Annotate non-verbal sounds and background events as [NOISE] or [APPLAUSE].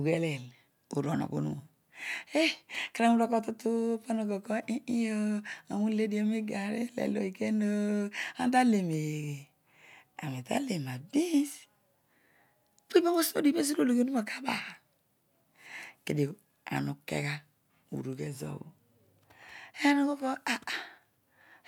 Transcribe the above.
ogha edel oral omogen onuma [UNINTELLIGIBLE] omta leneeghe aaro tahe roabeans fiblabho odighi ezolo ologhi puntataboen kedio ona ükeqla morugh ezoblo avah